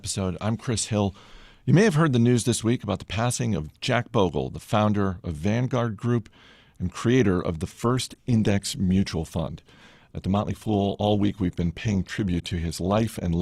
episode. I'm Chris Hill. You may have heard the news this week about the passing of Jack Bogle, the founder of Vanguard Group and creator of the first index mutual fund. At the Motley Fool, all week we've been paying tribute to his life and